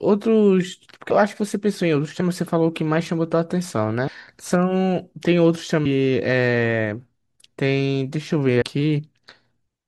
outros. Porque eu acho que você pensou em outros mas você falou o que mais chamou tua atenção, né? São. Tem outros também que. É, tem. Deixa eu ver aqui.